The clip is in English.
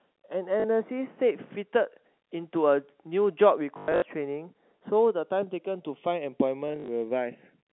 an analyst said into a new job requires training so the time taken to find employment will rise